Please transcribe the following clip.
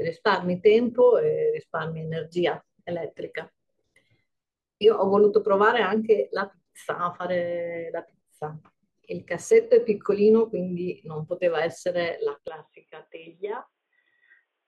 risparmi tempo e risparmi energia elettrica. Io ho voluto provare anche la pizza, a fare la pizza. Il cassetto è piccolino, quindi non poteva essere la classica teglia,